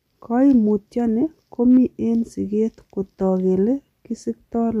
Koimutioni komi en siket kotok kele kisikto